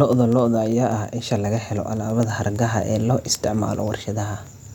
Lo'da lo'da ayaa ah isha laga helo alaabada hargaha ee loo isticmaalo warshadaha.